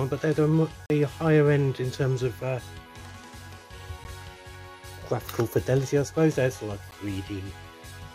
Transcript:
one, but they're the, the higher end in terms of uh, graphical fidelity, I suppose. That's like 3D